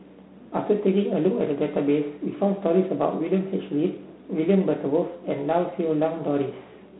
after taking a look at the database we found stories about William H Read William Butterworth and Lau Siew Lang Doris